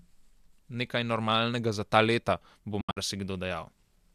Nekaj normalnega za ta leta, bo marsikdo dejal.